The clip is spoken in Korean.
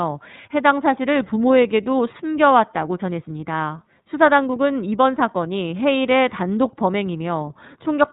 해당 사실을 부모에게도 숨겨왔다고 전했습니다. 수사당국은 이번 사건이 해일의 단독 범행이며